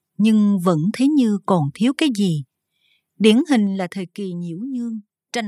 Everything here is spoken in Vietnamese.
nhưng vẫn thấy như còn thiếu cái gì. Điển hình là thời kỳ nhiễu nhương, tranh